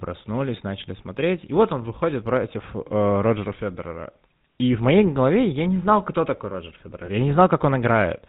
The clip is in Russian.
проснулись, начали смотреть. И вот он выходит против э, Роджера Федерера. И в моей голове я не знал, кто такой Роджер Федерер. Я не знал, как он играет.